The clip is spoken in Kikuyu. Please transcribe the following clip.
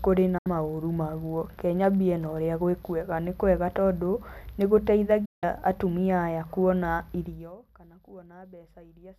kũrĩ na maũru maguo. Ke nyambie na ũrĩa gwĩ kwega. Nĩ kwega tondũ nĩ gũteithagia atumia aya kuona irio kana kuona mbeca iria